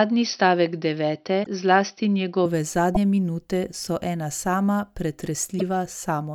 Zadnji stavek Devete, zlasti njegove zadnje minute, so ena sama pretresljiva samost.